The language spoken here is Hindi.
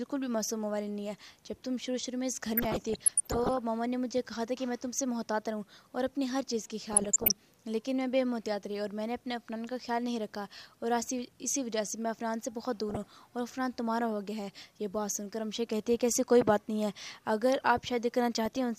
बिल्कुल भी मासूम वाली नहीं है जब तुम शुरू शुरू में इस घर में आई थी तो मामा ने मुझे कहा था कि मैं तुमसे मोहतात रहूँ और अपनी हर चीज़ की ख्याल रखूँ लेकिन मैं बेमोहतियात रही और मैंने अपने अफनान का ख्याल नहीं रखा और आज इसी वजह से मैं अफनान से बहुत दूर हूँ और अफनान तुम्हारा हो गया है ये बात सुनकर हमशे कहती है कि ऐसी कोई बात नहीं है अगर आप शादी करना चाहती हैं